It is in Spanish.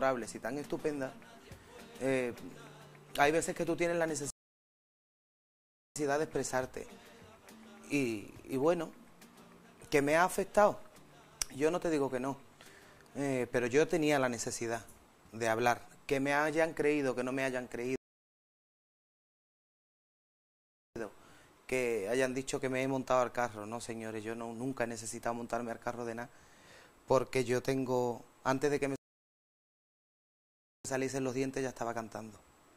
favorables y tan estupendas, eh, hay veces que tú tienes la necesidad de expresarte. Y, bueno, que me ha afectado. Yo no te digo que no, eh, pero yo tenía la necesidad de hablar. Que me hayan creído, que no me hayan creído, que hayan dicho que me he montado al carro. No, señores, yo no, nunca he necesitado montarme al carro de nada, porque yo tengo antes de que me saliesen los dientes ya estaba cantando.